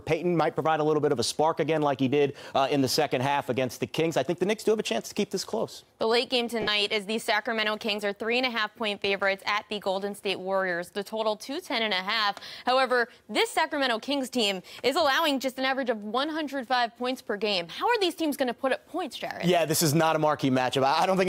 Payton might provide a little bit of a spark again like he did uh, in the second half against the Kings. I think the Knicks do have a chance to keep this close. The late game tonight is the Sacramento Kings are three-and-a-half-point favorites at the Golden State Warriors. The total 210 and a half. However, this Sacramento Kings team is allowing just an average of 105 points per game. How are these teams going to put up points, Jared? Yeah, this is not a market marquee matchup. I don't think